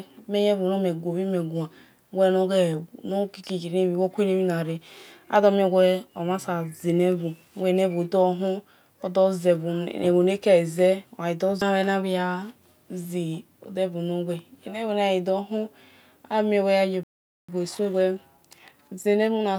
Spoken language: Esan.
nime ye bho no mhe gwu bhime guan adomie wee omhan eabor zeni ebhi odozeni enekeleze eni ebho naghi dohen amien we ugbeso, elwazeliebho na